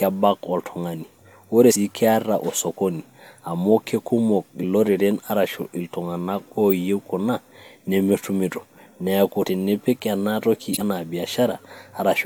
kebak oltungani. ore siii keeta osokoni am keikumok iloreren arashu iltunganak ooyieu kuna, nemetumito neeku tenipik ena toki anaa biashara arashu